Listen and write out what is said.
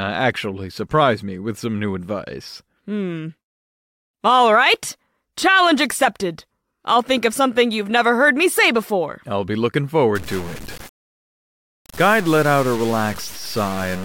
actually surprise me with some new advice. Hmm. All right. Challenge accepted. I'll think of something you've never heard me say before. I'll be looking forward to it. Guide let out a relaxed sigh and